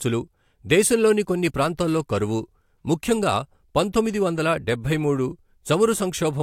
ఖర్చులు, దేశంలోని కొన్ని ప్రాంతాల్లో కరువు, ముఖ్యంగా పంతొమ్మిది వందల డబ్బై మూడు చమురు సంక్షోభం